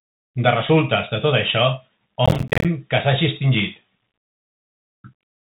De resultes de tot això, hom tem que s'hagi extingit.